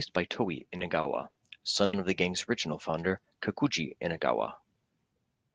by Toi Inagawa, son of the gang's original founder Kakuji Inagawa.